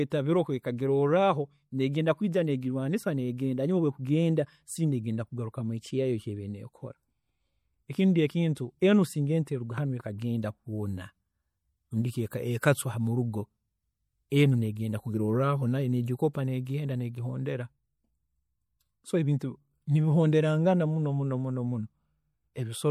etagiroho ekagirorraho, negenda kwija negirwaanisa negenda hanyuma obu okugenda, enu neija kugarukamu kukora kiri eki ebaire nekora. Ekindi ekintu, enu singa ente eruga hanu ekagenda kwoona, rundi ki ekacwa murugo, eno negenda kugirorraho nayo negikopa negenda negihondera. So ebintu nibihonderangana muno muno muno, ebisolo